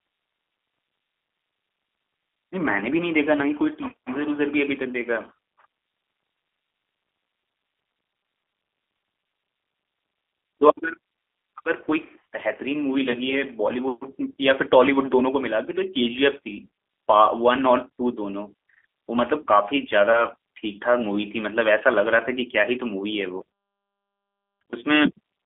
नहीं मैंने भी नहीं देखा ना ही कोई टीजर उजर भी अभी तक देखा है तो अगर अगर कोई बेहतरीन मूवी लगी है बॉलीवुड या फिर टॉलीवुड दोनों को मिला के तो केजीएफ थी वन और टू दोनों वो मतलब काफी ज्यादा ठीक ठाक मूवी थी मतलब ऐसा लग रहा था कि क्या ही तो मूवी है वो उसमें